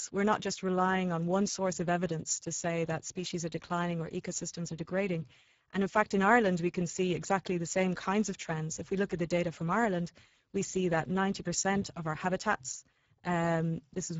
We're not just relying on one source of evidence to say that species are declining or ecosystems are degrading. And in fact, in Ireland, we can see exactly the same kinds of trends. If we look at the data from Ireland, we see that 90% of our habitats, um, this is